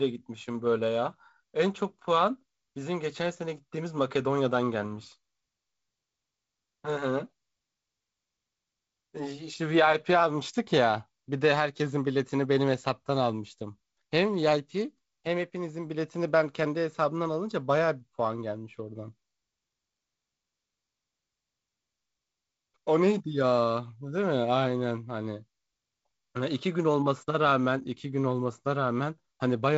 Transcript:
gitmişim böyle ya. En çok puan bizim geçen sene gittiğimiz Makedonya'dan gelmiş. Hı hı. E, İşte VIP almıştık ya. Bir de herkesin biletini benim hesaptan almıştım. Hem VIP hem hepinizin biletini ben kendi hesabımdan alınca bayağı bir puan gelmiş oradan. O neydi ya? Değil mi? Aynen hani. Ha, iki gün olmasına rağmen, iki gün olmasına rağmen hani